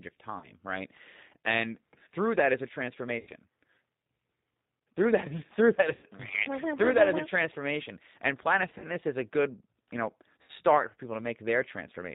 of time, right? And through that is a transformation. Through that is through that is, through that is a transformation. And Planet Fitness is a good you know start for people to make their transformations.